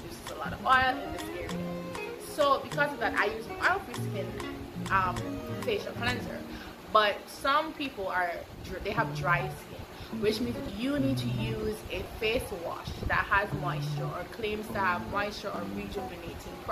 produces a lot of oil this so because of that i use oil-free skin um, facial cleanser but some people are they have dry skin which means you need to use a face wash that has moisture or claims to have moisture or rejuvenating